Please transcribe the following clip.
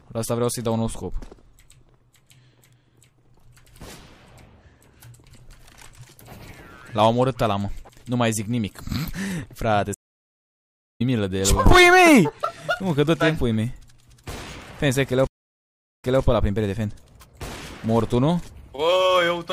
La asta vreau să-i dau un nou scop. L-a omorât ăla, mă. Nu mai zic nimic. Frate, milă de el. Ce pui mei? Nu, că tot timpul pui mei. Fen, stai că le-au pe ăla prin perete, Fen. Mort unu Bă, eu uită